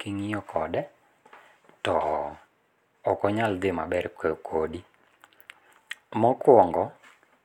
oking'iyo kode too okonyal dhi maber kodi. Mokuongo